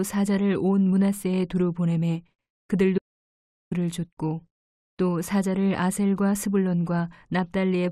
사자를 온 문하세에 두루 보내매 그들도 그를 줬고 또 사자를 아셀과 스불론과 납달리에